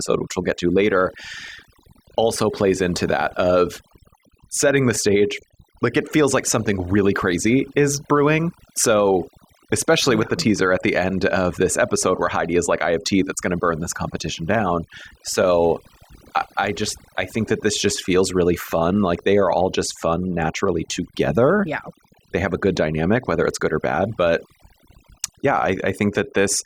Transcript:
episode, which we'll get to later, also plays into that of setting the stage. Like it feels like something really crazy is brewing. So, especially with the teaser at the end of this episode where Heidi is like, I have tea that's going to burn this competition down. So, I, just, I think that this just feels really fun. Like they are all just fun naturally together. Yeah. They have a good dynamic, whether it's good or bad. But yeah, I, I think that this,